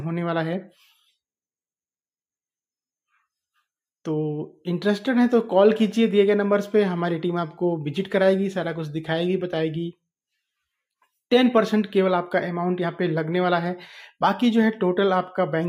होने वाला है तो इंटरेस्टेड है तो कॉल कीजिए दिए गए नंबर्स पे हमारी टीम आपको विजिट कराएगी सारा कुछ दिखाएगी बताएगी टेन परसेंट केवल आपका अमाउंट यहाँ पे लगने वाला है बाकी जो है टोटल आपका बैंक